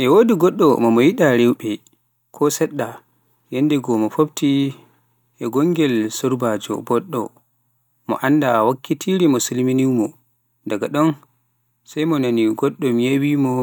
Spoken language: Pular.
e wodi ngoɗɗe mo mo yiɗa rewɓe ko seɗɗa, yanndegoo, mo fofti e gongel surbaajo boɗɗo, mo annda wakkatire silminanimo, daga ɗon sai nanni goɗɗun yewi mo